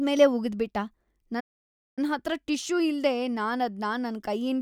ಮೇಲೇ ಉಗಿದ್ಬಿಟ್ಟ. ನನ್ಹತ್ರ ಟಿಶ್ಯೂ ಇಲ್ದೇ ನಾನದ್ನ ನನ್ ಕೈಯಿಂದ್ಲೇ